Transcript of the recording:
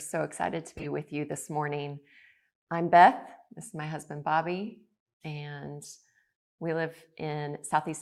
so excited to be with you this morning. I'm Beth. This is my husband, Bobby, and we live in Southeast